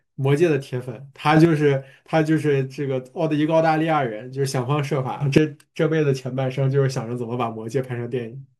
《魔戒》的铁粉，他就是他就是这个澳的一个澳大利亚人，就是想方设法，这这辈子前半生就是想着怎么把《魔戒》拍成电影。